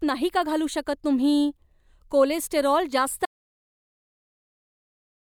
नाही का घालू शकत तुम्ही? कोलेस्टेरॉल जास्त